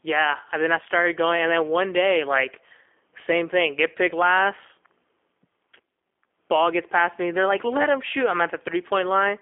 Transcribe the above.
yeah, and then I started going. And then one day, like, same thing, get picked last. Ball gets past me. They're like, let him shoot. I'm at the three point line.